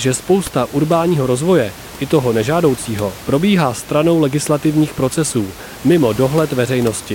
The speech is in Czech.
že spousta urbáního rozvoje, i toho nežádoucího, probíhá stranou legislativních procesů, mimo dohled veřejnosti.